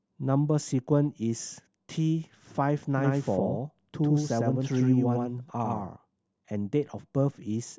number sequence is T five nine four two seven three one R and date of birth is